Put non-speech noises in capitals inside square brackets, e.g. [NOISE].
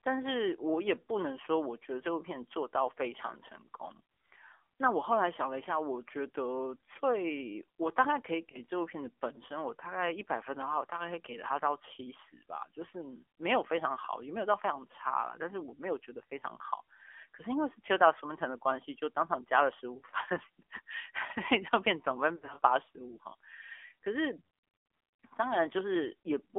但是我也不能说我觉得这部片做到非常成功。那我后来想了一下，我觉得最我大概可以给这部片子本身，我大概一百分的话，我大概可以给它到七十吧，就是没有非常好，也没有到非常差了。但是我没有觉得非常好，可是因为是 Tilda Swinton 的关系，就当场加了十五分，那 [LAUGHS] 片总分变到八十五哈。可是，当然就是也不